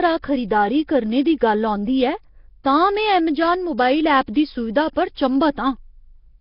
घरा खरीदारी करने दी गल्ल औंदी ऐ तां में ऐमजान मोबाइल ऐप दी सुविधा पर चंभत आं।